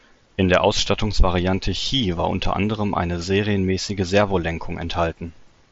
In der Ausstattungsvariante "Xi" war unter anderem eine serienmäßige Servolenkung enthalten.